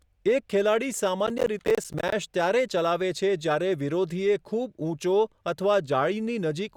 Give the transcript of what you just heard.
એક ખેલાડી સામાન્ય રીતે સ્મેશ ત્યારે ચલાવે છે જ્યારે વિરોધીએ ખૂબ ઊંચો અથવા જાળીની નજીક